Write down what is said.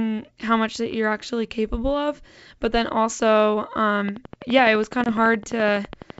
how much that you're actually capable of. But then also, um, yeah, it was kind hard to